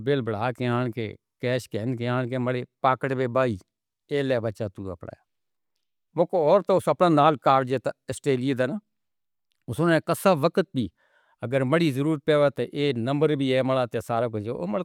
بل۔ اُس نے کسا وقت بھی اگر بڑی ضرورت پے ہے تو اے نمبر بھی ہے ملات ہے سارا کچھ او میرے